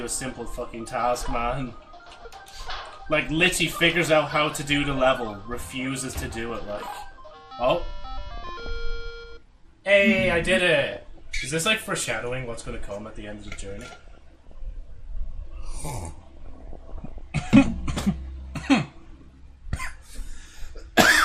a simple fucking task, man? Like, literally figures out how to do the level, refuses to do it, like. Oh. Hey, I did it! Is this like foreshadowing what's gonna come at the end of the journey?